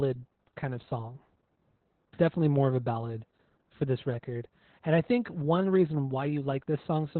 kind of song. Definitely more of a ballad for this record. And I think one reason why you like this song so